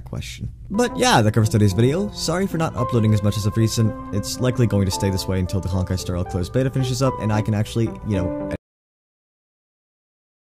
question. But yeah, that covers today's video. Sorry for not uploading as much as of recent. It's likely going to stay this way until the Honkai Star close Closed Beta finishes up, and I can actually, you know, edit